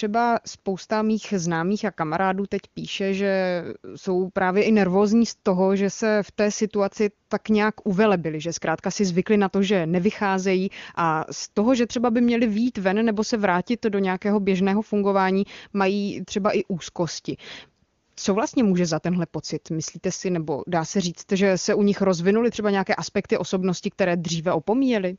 třeba spousta mých známých a kamarádů teď píše, že jsou právě i nervózní z toho, že se v té situaci tak nějak uvelebili, že zkrátka si zvykli na to, že nevycházejí a z toho, že třeba by měli výjít ven nebo se vrátit do nějakého běžného fungování, mají třeba i úzkosti. Co vlastně může za tenhle pocit? Myslíte si, nebo dá se říct, že se u nich rozvinuly třeba nějaké aspekty osobnosti, které dříve opomíjeli?